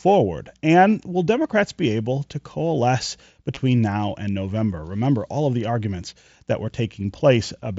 forward? And will Democrats be able to coalesce between now and November? Remember, all of the arguments that were taking place